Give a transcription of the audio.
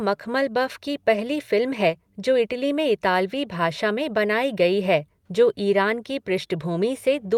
Makhmalbaf की पहली film है जो इटली में इतालवी भाषा में बनाई गई है जो ईरान की पृष्ठभूमि से